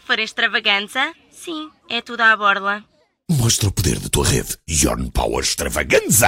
forem extravaganza, sim, é tudo à borla. Mostra o poder de tua rede. Yorn Power Extravaganza.